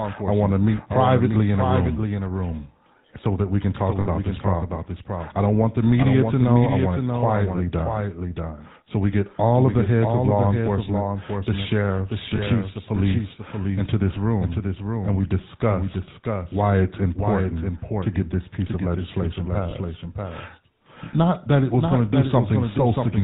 enforcement. I want to meet privately in a room so that we can talk about this problem. I don't want the media to know. I want it quietly done. So we get all of the heads of law enforcement, the sheriffs, the chiefs of police into this room, and we discussed why it's important to get this piece of legislation passed. Not that it was going to do something so